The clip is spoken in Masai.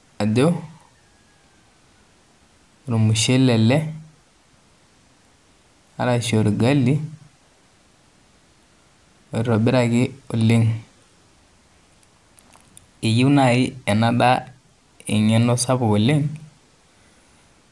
ajo ormushele ele arashu orgali oitobiraku oleng eyieu nai enadaa engeno sapuk oleng